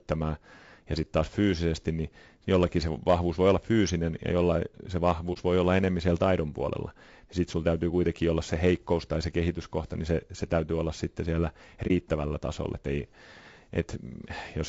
käyttämään. Ja sitten taas fyysisesti, niin jollakin se vahvuus voi olla fyysinen ja jollain se vahvuus voi olla enemmän siellä taidon puolella. Ja sitten sulla täytyy kuitenkin olla se heikkous tai se kehityskohta, niin se, se täytyy olla sitten siellä riittävällä tasolla. Et ei, et jos